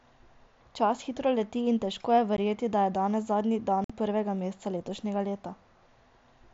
Čas hitro leti in težko je verjeti, da je danes zadnji dan prvega meseca letošnjega leta.